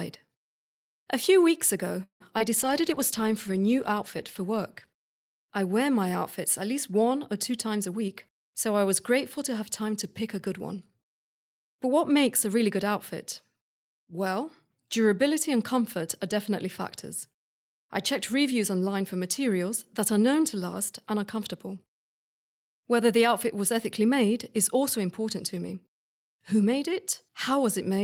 A few weeks ago, I decided it was time for a new outfit for work. I wear my outfits at least one or two times a week, so I was grateful to have time to pick a good one. But what makes a really good outfit? Well, durability and comfort are definitely factors. I checked reviews online for materials that are known to last and are comfortable. Whether the outfit was ethically made is also important to me. Who made it? How was it made?